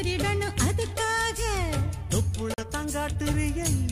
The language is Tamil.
ஏறிடணும் அதுக்காக தொப்புல தங்காட்டுறிய